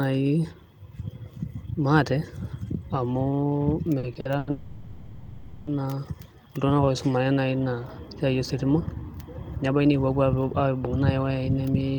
nai maate amu mikira naa iltungana oisumare nai ina siae ositima nebaiki nikipu nai aibung iyuyayi nai